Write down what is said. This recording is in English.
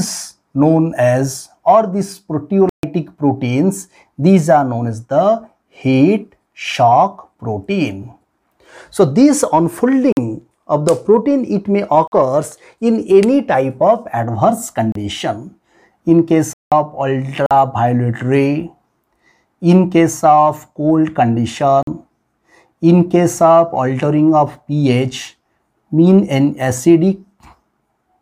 is known as or these proteolytic proteins these are known as the heat shock protein. So this unfolding of the protein it may occurs in any type of adverse condition in case of ultraviolet ray, in case of cold condition, in case of altering of pH mean in acidic